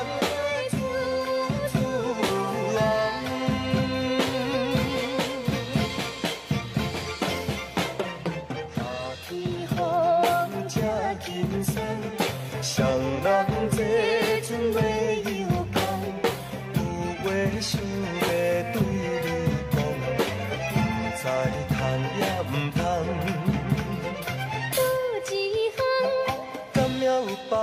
坐船要游干。有话说。也做一项，敢也有别项。